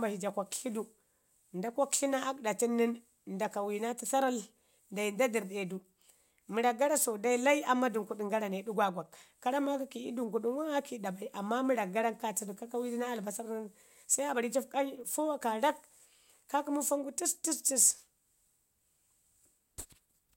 nda kwaktlu naa aakkɗa tən nən nda uəgudu saral ndayi nda dərrdedu, mərrak gara so hai amman dunkuɗəm gara ne ɗugwagog ka ramma ka kəɗi dunkuɗəm gara nən ɗəgwagog amman mərrakgara nən ka taadu ka dcanyu du nar albasarr nən aa foowa karrak ka kəmu foongu tis tis tis.